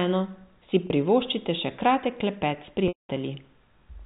si privoščite še kratek klepet s prijatelji.